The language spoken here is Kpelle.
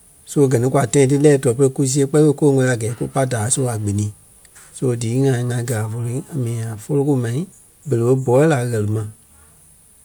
So gɛ ni kwa tãi ti lɛɛ tuɛ-pere kú see kpɛni fe kufe ŋwɛ́li a gɛɛ kú pai daai su a gbini. So dii-ŋai ŋí ŋa gaa a folo a mi ŋa folo ku mai berei ɓé búɔɔ la ɣiri ma.